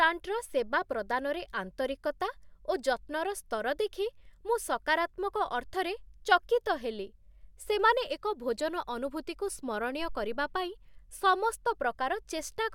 ସେବା ପ୍ରଦାନରେ ଆନ୍ତରିକତା ଓ ଯତ୍ନର ସ୍ତର ଦେଖି ମୁଁ ସକାରାତ୍ମକ ଅର୍ଥରେ ଚକିତ ହେଲି, ସେମାନେ ଏକ ଭୋଜନ ଅନୁଭୂତିକୁ ସ୍ମରଣୀୟ କରିବା ପାଇଁ ସମସ୍ତ ପ୍ରକାର ଚେଷ୍ଟା